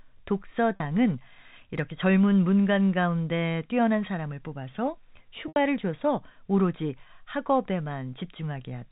독서당은 이렇게 젊은 문간 가운데 뛰어난 사람을 뽑아서 휴가를 줘서 오로지 학업에만 집중하게 하던